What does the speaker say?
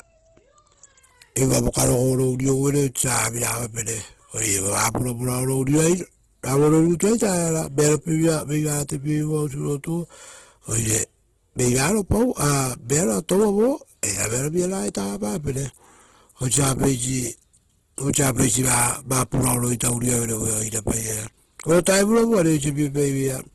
Oire veivaro pau vearoa toua vo eva vearovira ragaita avapapere. Vosa apeisi vosa apeisi vaa, vaa puraoroita uriovere voeao irapairara otaevurovu uva oisio piepaiveira.